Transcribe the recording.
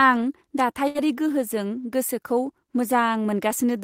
आं दाथायारि गोहोजों गोसोखौ मोजां मोनगासिनो